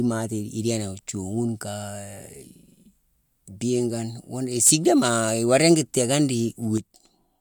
thiooghune, kaa diikane. Yune isick dé. Maa iwa ringi théékane di wuude.